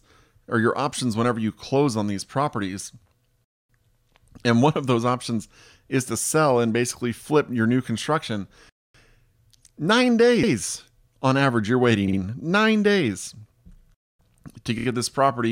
or your options whenever you close on these properties. And one of those options is to sell and basically flip your new construction. Nine days on average, you're waiting nine days to get this property